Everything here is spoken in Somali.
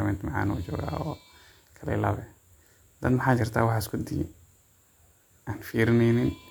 jirta waxaas kudi aan fiirineynin,